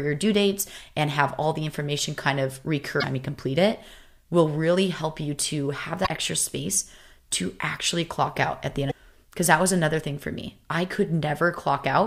your due dates and have all the information kind of recur time you complete it, will really help you to have extra space to actually clock out at the end Because that was another thing for me. I could never clock out